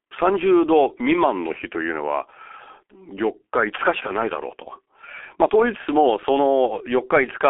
30度未満の日というのは4日5日しかないだろうとまあ、当日もその4日5